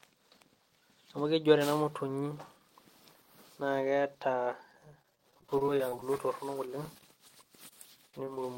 amu keji ore ena motonyi na keeta empuruo eauluo torronok oleng, tenemumurutoo